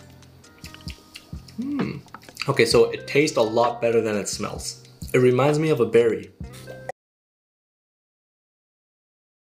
Hmm. Okay, so it tastes a lot better than it smells. It reminds me of a berry.